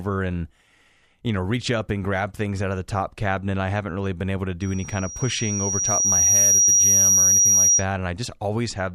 over and." you know, reach up and grab things out of the top cabinet. I haven't really been able to do any kind of pushing over top of my head at the gym or anything like that. And I just always have